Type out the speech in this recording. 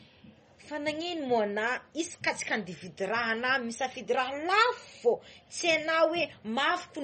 Fa nagnigno mo anaha isaky tsika ndeha ividy raha ana misafidy raha lafo fogna tsy haignao oe mafy tô